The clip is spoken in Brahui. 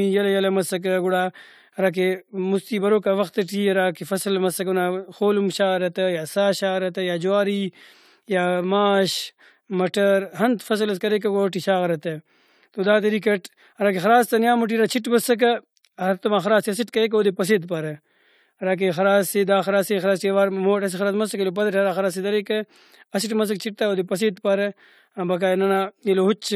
یلہ یلہ مسکہ گڑا ہراکہ مُستی بروکا وخت ٹی ہراکہ فصل مسکہ اونا خولم شاغارہ تہ یا سا شاغارہ تہ یا جواری یا ماش مٹر ہنت فصل ئس کریکہ اوٹی شاغارہ ۔تو دا طریقہ اٹ ہراکہ خراس تا نیام ٹی ہرا چِٹ بسکہ ہڑتوما خراس تے اسٹ کریکہ اودے پسید پارہ ہراکہ خراس ئے دا خراس اے خراس ایوار مون اٹ اسہ خراس مسکہ ایلو پدٹ ہرا خراس ئے دریکہ اسٹ مسکہ چٹہ اودے پسید پارہ بقایا ننا ایلو اُچ